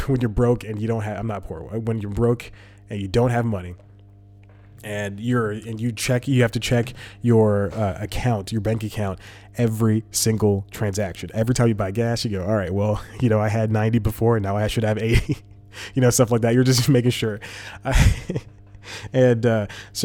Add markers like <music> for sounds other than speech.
<laughs> when you're broke and you don't have I'm not poor. When you're broke and you don't have money and you're and you check you have to check your uh, account your bank account every single transaction every time you buy gas you go all right well <laughs> you know i had 90 before and now i should have 80 <laughs> you know stuff like that you're just making sure and uh,